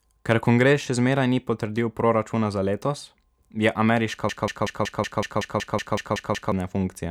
Ker kongres še zmeraj ni potrdil proračuna za letos, je ameriška pomembne funkcije.